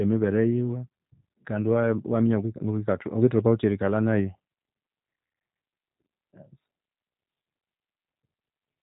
Emibere yiwe kandi wa iwaminya ngokuyika ngokuwukithoka wuthi erikalha nayu